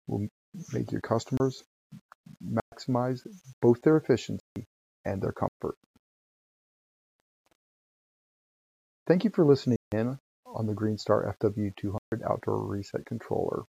will make your customers maximize both their efficiency and their comfort. Thank you for listening in on the Greenstar FW200 Outdoor Reset Controller.